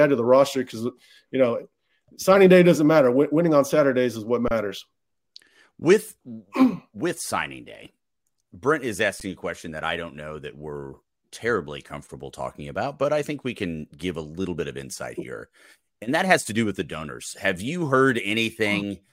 add to the roster. Because you know, signing day doesn't matter. W- winning on Saturdays is what matters. With with signing day, Brent is asking a question that I don't know that we're terribly comfortable talking about, but I think we can give a little bit of insight here. And that has to do with the donors. Have you heard anything